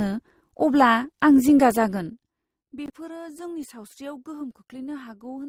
अब्ला आं जिंगा जागोन। बेफोरो जोंनि सावस्रियाव गोहोम खोख्लैनो हागौ